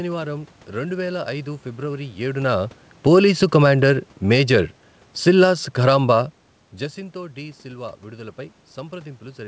శనివారం, రెండువేల ఐదు ఫిబ్రవరి ఏడున, police commander major Silas Kharamba, Jacinto de Silva విడుదలపై సంప్రదింపులు